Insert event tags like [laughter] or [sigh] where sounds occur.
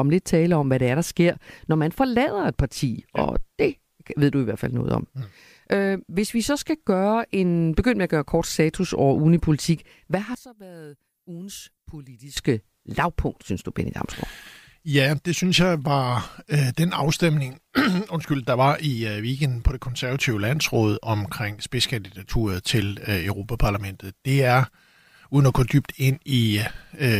om lidt tale om, hvad det er, der sker, når man forlader et parti, ja. og det ved du i hvert fald noget om. Ja. Øh, hvis vi så skal gøre en, begynde med at gøre kort status over ugen i politik, hvad har så været ugens politiske lavpunkt, synes du, Benny Damsgaard? Ja, det synes jeg var øh, den afstemning, [clears throat] undskyld, der var i øh, weekenden på det konservative landsråd omkring spidskandidaturet til øh, Europaparlamentet. Det er, uden at gå dybt ind i, øh,